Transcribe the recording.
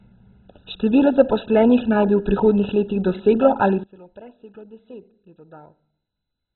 Število zaposlenih naj bi v prihodnjih letih doseglo ali celo preseglo deset, je dodal.